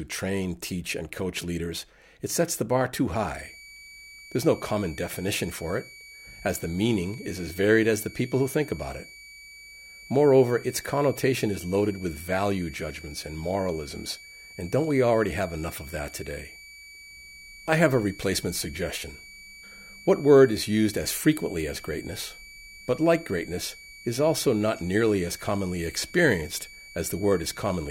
train, teach, and coach leaders. It sets the bar too high. There's no common definition for it, as the meaning is as varied as the people who think about it. Moreover, its connotation is loaded with value judgments and moralisms, and don't we already have enough of that today? I have a replacement suggestion. What word is used as frequently as greatness, but like greatness, is also not nearly as commonly experienced as the word is commonly